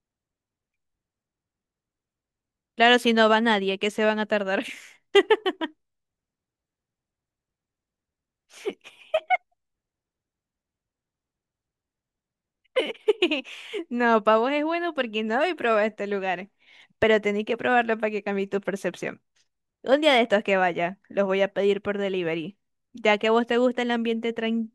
Claro, si no va nadie, que se van a tardar? No, para vos es bueno porque no habéis probado este lugar. Pero tenéis que probarlo para que cambie tu percepción. Un día de estos que vaya, los voy a pedir por delivery. Ya que a vos te gusta el ambiente